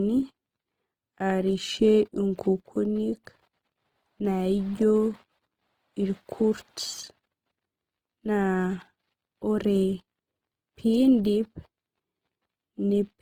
areshie inkukunik naijo irkut. Naa ore pidip